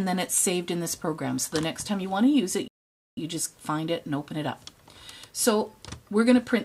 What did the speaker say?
then it's saved in this program. So the next time you want to use it, you just find it and open it up. So we're going to print